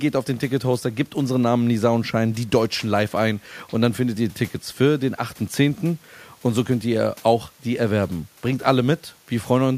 geht auf den Tickethoster, gebt unseren Namen Nisa und Schein, die Deutschen live ein und dann findet ihr Tickets für den 8.10. und so könnt ihr auch die erwerben. Bringt alle mit, wir freuen uns